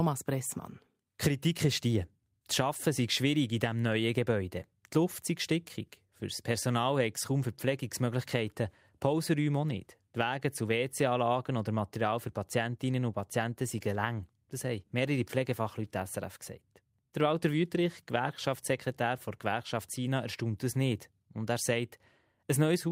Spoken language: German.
Thomas Bressmann. Kritik ist die, das Arbeiten ist schwierig in diesem neuen Gebäude. Die Luft sei stickig. Für das Personal hat es kaum Verpflegungsmöglichkeiten, Pauseräume auch nicht. Die Wege zu WC-Anlagen oder Material für Patientinnen und Patienten sind lang. Das haben mehrere Pflegefachleute SRF gesagt. Der Walter Wüterich, Gewerkschaftssekretär der Gewerkschaft Sina, erstaunt es nicht. Und er sagt, ein neues